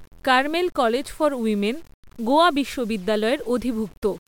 Carmel college for women Goa বিশ্ববিদ্যালয়ের অধিভুক্ত।